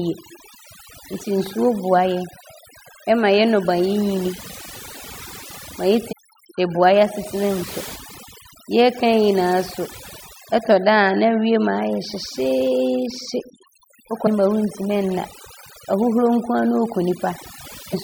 yie nti nsuo boa yɛ ma yɛ nnɔbaeɛ nyini ma yɛtim de boa yɛ asetena mu so. Yɛreka yi nyinaa so, ɔtɔ da a ne wiem ayɛ hyehyeehye, wokɔ mu a wontim nna, ahuhuro nko ara ne ɔreku nnipa.